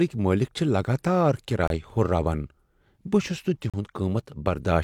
مٲلک چھ لگاتار کرایہ ہُرراوان، بہٕ چھس نہٕ تہند قیمت برداشت